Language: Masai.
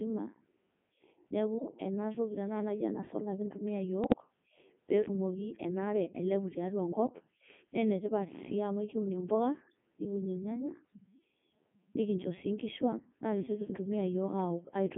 niaku ena toki tenakata naijo eena solar kintumia iyiok peyie etumoki enaare ailepu tiatua enkop, naa ene tipat sii amuu ekiunie impuka, nekiunie irnyanya nekincho sii inkishung', naa ninche kintumia iyiok aok